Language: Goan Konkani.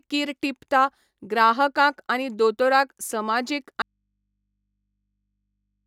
कीर टिपता, ग्राहकांक आनी दोतोराक समाजीक